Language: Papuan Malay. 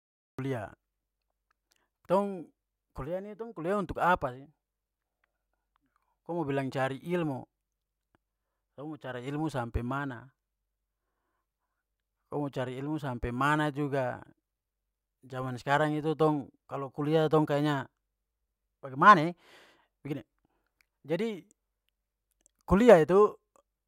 Kuliah. Tong kuliah ini tong kuliah untuk apa sih? Ko mo bilang cari ilmu, ko mau cari ilmu sampai mana? Ko mo cari ilmu sampai mana juga jaman sekarang itu tong kalo kuliah tong kayaknya, bagaimana e. Begini, jadi kuliah itu